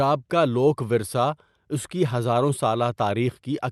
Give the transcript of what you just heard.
کا لوک ورثہ اس کی ہزاروں سالہ تاریخ کی